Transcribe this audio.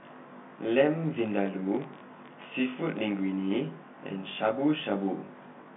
Lamb Vindaloo Seafood Linguine and Shabu Shabu